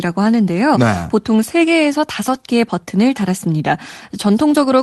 하는데요. 네. 보통 3개에서 5개의 버튼을 달았습니다. 전통적으로